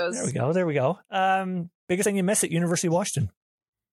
There we go. There we go. Um, biggest thing you miss at University of Washington?